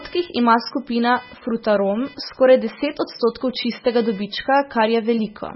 ima skupina Frutarom skoraj deset odstotkov čistega dobička, kar je veliko.